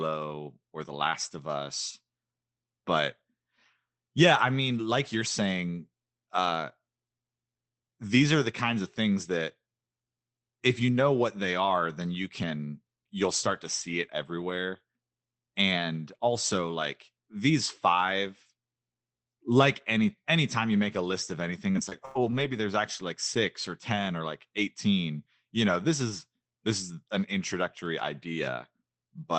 Halo or The Last of Us. But yeah, I mean, like you're saying, uh, these are the kinds of things that if you know what they are, then you can, you'll start to see it everywhere. And also, like, these five like any anytime you make a list of anything it's like oh well maybe there's actually like 6 or 10 or like 18 you know, this is this is an introductory idea, but